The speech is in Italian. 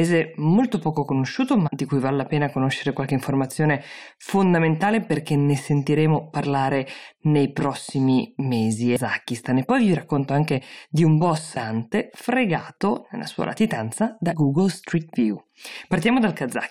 paese molto poco conosciuto, di cui vale la pena conoscere qualche informazione fondamentale perché ne sentiremo parlare nei prossimi mesi, è Kazakistan. E poi vi racconto anche di un boss latitante fregato nella sua latitanza da Google Street View. Partiamo dal Kazakistan,